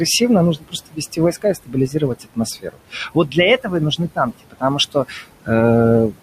агрессивна, нужно просто вести войска и стабилизировать атмосферу. Вот для этого и нужны танки, потому что э,